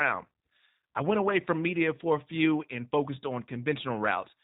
Brown. I went away from media for a few and focused on conventional routes,